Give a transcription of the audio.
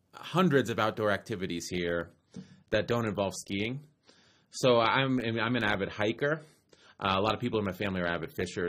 hundreds of outdoor activities here that don't involve skiing. So I'm I'm an avid hiker. Uh, a lot of people in my family are avid fishers.